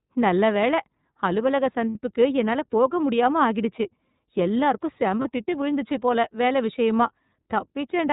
நல்ல வேளை, அலுவலக சந்திப்புக்கு என்னால போக முடியாம ஆகிடுச்சு. எல்லாருக்கும் செம திட்டு விழுந்துச்சு போல வேலை விஷயமா. தப்பிச்சேன்டா